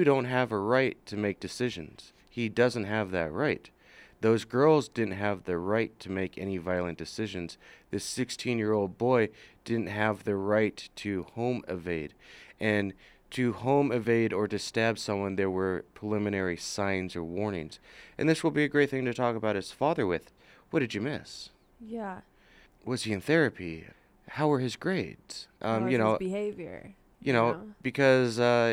don't have a right to make decisions. He doesn't have that right. Those girls didn't have the right to make any violent decisions. This 16 year old boy didn't have the right to home evade. And to home evade or to stab someone, there were preliminary signs or warnings. And this will be a great thing to talk about his father with. What did you miss? Yeah. Was he in therapy? how were his grades? Um, you know, behavior. You know, because uh,